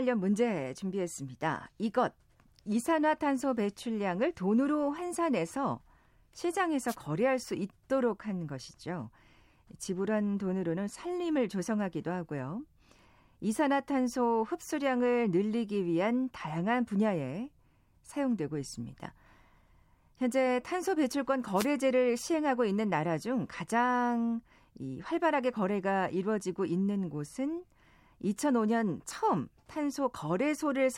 관련 문제 준비했습니다. 이것 이산화탄소 배출량을 돈으로 환산해서 시장에서 거래할 수 있도록 한 것이죠. 지불한 돈으로는 살림을 조성하기도 하고요. 이산화탄소 흡수량을 늘리기 위한 다양한 분야에 사용되고 있습니다. 현재 탄소 배출권 거래제를 시행하고 있는 나라 중 가장 이 활발하게 거래가 이루어지고 있는 곳은 2005년 처음 탄소 거래소를